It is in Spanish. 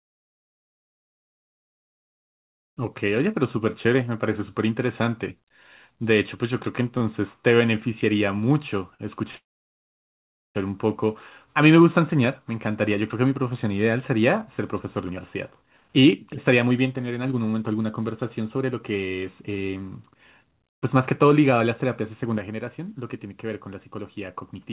ok, oye, pero súper chévere, me parece súper interesante. De hecho, pues yo creo que entonces te beneficiaría mucho escuchar un poco. A mí me gusta enseñar, me encantaría. Yo creo que mi profesión ideal sería ser profesor de universidad. Y estaría muy bien tener en algún momento alguna conversación sobre lo que es, eh, Pues más que todo ligado a las terapias de segunda generación, lo que tiene que ver con la psicología cognitiva,